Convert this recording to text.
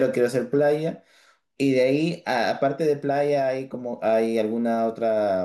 quiero hacer playa y de ahí, a- aparte de playa, hay como, hay alguna otra